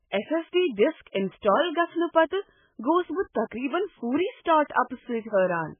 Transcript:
S S D disk install گژھنہٕ پتہٕ گوس بہٕ تقریبا فوری سٹارٹ اپہٕ سۭتۍ حٲران۔